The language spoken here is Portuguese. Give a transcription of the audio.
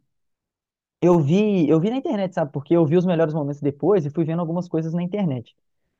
Eu vi, eu vi na internet, sabe? Porque eu vi os melhores momentos depois e fui vendo algumas coisas na internet.